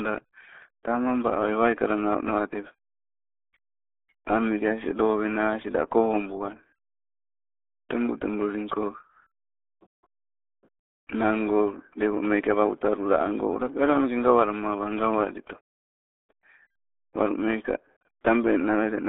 tam aba oi waikala nau nawa tewa, amilli asin lowena asilla kobuai, tebu- tebu liko nango lepo meke awa uta luwa ago, oapi alewa meke gawalama wa gawalito. Walumekeka, tabeng nawetenai